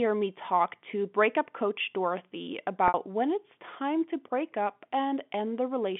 hear me talk to breakup coach Dorothy about when it's time to break up and end the